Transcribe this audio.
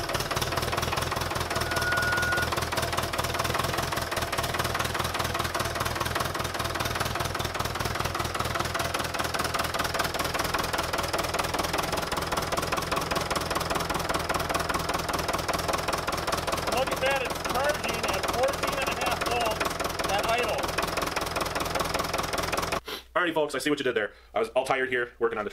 Alrighty, folks, I see what you did there. I was all tired here working on the